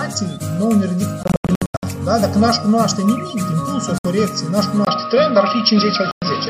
tranzacții, nou ne ridică probabilitatea. Da? Dacă n-aș cunoaște nimic, impulsuri, corecții, n-aș cunoaște trend, ar fi 50 la 50.